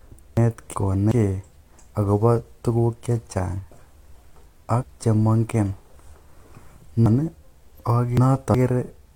konetkei akobo tukuk che chang ak chemaingen noton akere